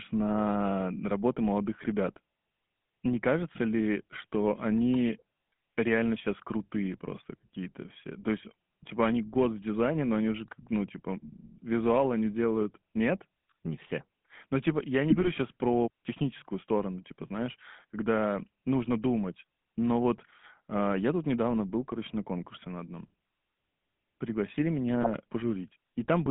на работы молодых ребят, не кажется ли, что они реально сейчас крутые просто какие-то все? То есть, типа, они год в дизайне, но они уже, ну, типа, визуал они делают. Нет? Не все. Ну, типа, я не говорю сейчас про техническую сторону, типа, знаешь, когда нужно думать. Но вот э, я тут недавно был, короче, на конкурсе на одном пригласили меня пожурить. И там